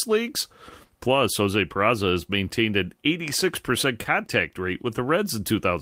leagues? Plus, Jose Peraza has maintained an 86% contact rate with the Reds in